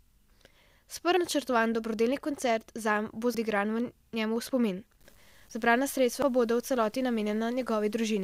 Sprva načrtovan dobrodelni koncert zanj bo odigran njemu v spomin, zbrana sredstva pa bodo v celoti namenjena njegovi družini.